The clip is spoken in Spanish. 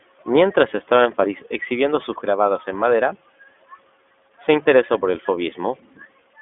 Mientras estaba en París exhibiendo sus grabados en madera, se interesó por el fovismo.